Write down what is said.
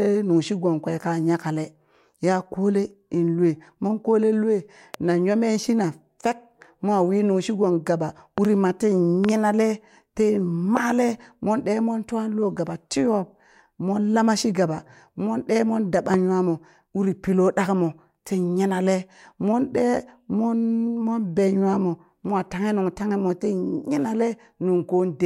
nung shi gong kwe ka nyakale ya kole in lue mon kole lue na nyo meshina fek mo wi nunshi gong gaba urina mat ti nyinale ti male mon ɗe mon twa lo gaba tiyob mon lama shi gaba mon de mon daba nwamo wuri pi lo ɗakmo ti yinale mon ɗee mon mon ɓe nwamo mo tanghe nung tanghe mo ti yinale nungko